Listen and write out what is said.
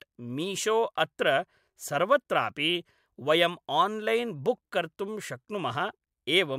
मीशो अत्र सर्वत्रापि वयम् ओन्लैन् बुक्कर्तुं शक्नुमः एवं